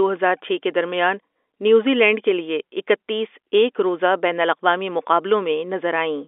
دو ہزار چھ کے درمیان نیوزی لینڈ کے لیے اکتیس ایک روزہ بین الاقوامی مقابلوں میں نظر آئیں ۔